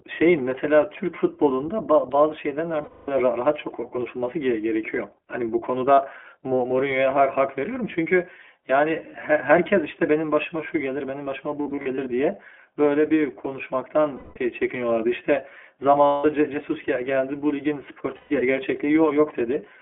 şeyin mesela Türk futbolunda ba- bazı şeylerin artık böyle ra- rahatça ko- konuşulması ge- gerekiyor. Hani bu konuda Mo- Mourinho'ya ha- hak veriyorum. Çünkü yani he- herkes işte benim başıma şu gelir, benim başıma bu, bu gelir diye böyle bir konuşmaktan çe- çekiniyorlardı. İşte zamanında Ce Jesus ge- geldi bu ligin sportif ge- gerçekliği yok, yok dedi.